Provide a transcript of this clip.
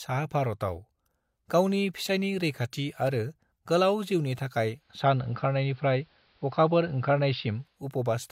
साहा भारताव, गावनि फिसायनि रैखाथि आरो गोलाव जिउनि थाखाय सान ओंखारनायनिफ्राय अखाफोर ओंखारनायसिम उपुबास